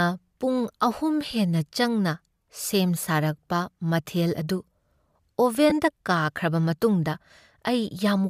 ꯄꯨꯡ ꯑꯍꯨꯝ ꯍꯦꯟꯅ ꯆꯪꯅ ꯁꯦꯝ ꯁꯥꯔꯛꯄ ꯃꯊꯦꯜ ꯑꯗꯨ ꯑꯣꯚꯦꯟꯗ ꯀꯥꯈ꯭ꯔꯕ ꯃꯇꯨꯡꯗ ꯑꯩ ꯌꯥꯝ